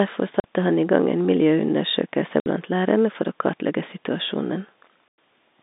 Derfor satte han i gang en miljøundersøkelse blant lærerne for å kartlegge situasjonen.